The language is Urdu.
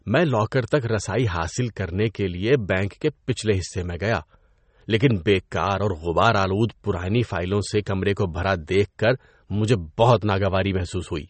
میں لاکر تک رسائی حاصل کرنے کے لیے بینک کے پچھلے حصے میں گیا، لیکن بیکار اور غبار آلود پرانی فائلوں سے کمرے کو بھرا دیکھ کر مجھے بہت ناگواری محسوس ہوئی۔